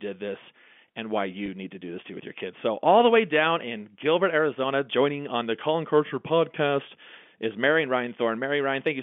did this, and why you need to do this too with your kids. So, all the way down in Gilbert, Arizona, joining on the Collin Kartchner podcast is Mary and Ryan Thorne. Mary, Ryan, thank you